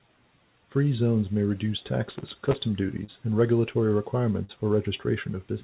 Free zones may reduce taxes, customs duties, and regulatory requirements for registration of business.